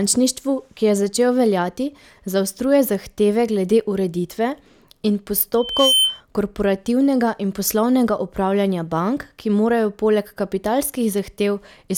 bančništvu, ki je začel veljati, zaostruje zahteve glede ureditve in postopkov korporativnega in poslovnega upravljanja bank, ki morajo poleg kapitalskih zahtev